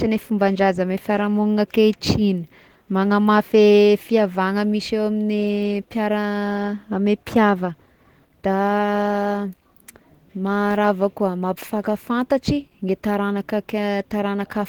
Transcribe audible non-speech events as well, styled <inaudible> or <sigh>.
fomban-draza amin'ny fiarahamognina ankehitriny manamafy e fihavagna misy eo amy mpiara amy mpihava, da <noise> maha raha avao koa mampifankatatry ny taranaka ake-taranaka